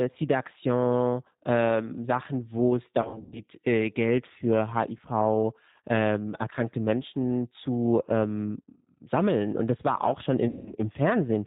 Sidaction-Sachen, ähm, wo es darum geht, äh, Geld für HIV-erkrankte ähm, Menschen zu ähm, sammeln. Und das war auch schon in im Fernsehen.